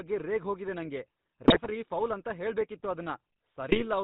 ಬಗ್ಗೆ ರೇಗ್ ಹೋಗಿದೆ ನಂಗೆ! ರೆಫರಿ ಫೌಲ್ ಅಂತ ಹೇಳ್ಬೇಕಿತ್ತು ಅದ್ನ. ಸರಿಯಿಲ್ಲ